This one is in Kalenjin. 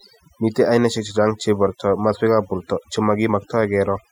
Mitei ainashiek chechang cheboru maswek ab borto chemakimaktoi keroo,